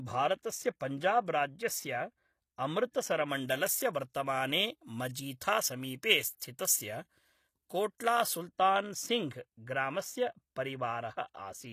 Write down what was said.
भारतस्य पञ्जाब् राज्यस्य अमृतसरमण्डलस्य वर्तमाने मजीथासमीपे स्थितस्य कोट्लासुल्तान् सिङ्घ् ग्रामस्य परिवारः आसीत्।